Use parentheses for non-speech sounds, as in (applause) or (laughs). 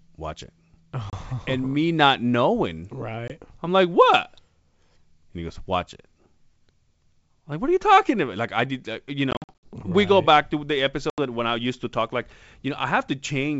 "Watch it," (laughs) and me not knowing, right? I'm like, "What?" And he goes, "Watch it." I'm like, what are you talking about? Like, I did, uh, you know. Right. We go back to the episode that when I used to talk, like, you know, I have to change